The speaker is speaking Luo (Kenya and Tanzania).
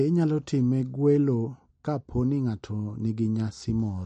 inyalo time gwelo ka poni ng'ato ni gi nyasi moro.